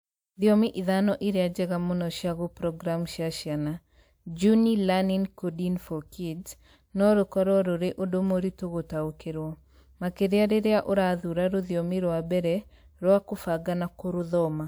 ."Thiomi 5 iria njega mũno cia gũprogramu cia ciana. Juni Learning Coding for kids no rũkorũo rũrĩ ũndũ mũritũ gũtaũkĩrũo- makĩria rĩrĩa ũrathuura rũthiomi rwa mbere rwa kũbanga na kũrũthoma".